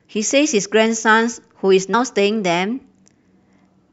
he says his grandsons who is now staying them